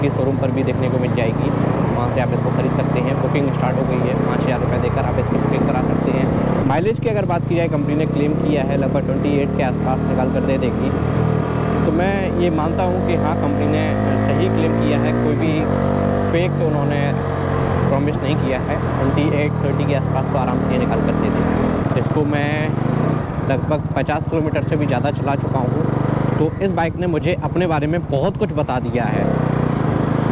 showroom पर भी देखने को मिल जाएगी वहाँ से आप इसको खरीद सकते हैं बुकिंग स्टार्ट हो गई है पाँच हज़ार रुपये देकर आप इसकी बुकिंग करा सकते हैं माइलेज की अगर बात की जाए कंपनी ने क्लेम किया है लगभग ट्वेंटी एट के आसपास निकाल कर दे देगी तो मैं ये मानता हूँ कि हाँ कंपनी ने सही क्लेम किया है कोई भी फेक उन्होंने प्रॉमिस नहीं किया है ट्वेंटी एट थर्टी के आसपास तो आराम से ये निकाल कर देते इसको मैं लगभग पचास किलोमीटर से भी ज़्यादा चला चुका हूँ तो इस बाइक ने मुझे अपने बारे में बहुत कुछ बता दिया है